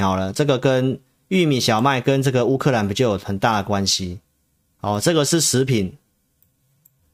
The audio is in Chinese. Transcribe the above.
好了，这个跟玉米、小麦跟这个乌克兰不就有很大的关系？哦，这个是食品，